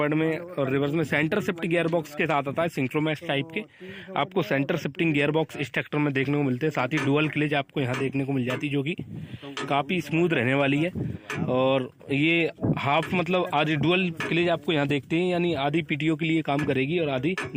में और रिवर्स में सेंटर शिफ्ट गियर बॉक्स के साथ आता है सिंक्रोमैक्स टाइप के आपको सेंटर शिफ्टिंग गियर बॉक्स इस ट्रैक्टर में देखने को मिलते हैं साथ ही डुअल क्लेज आपको यहाँ देखने को मिल जाती है जो कि काफ़ी स्मूथ रहने वाली है और ये हाफ मतलब आधी डुअल क्लेज आपको यहाँ देखते हैं यानी आधी पी के लिए काम करेगी और आधी